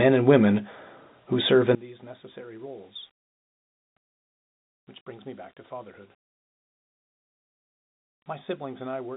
men and women who serve in these necessary roles. Which brings me back to fatherhood. My siblings and I were